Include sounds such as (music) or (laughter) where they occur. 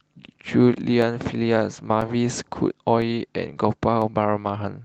Chew Lian Phyllis Mavis Khoo Oei and Gopal (unintelligible)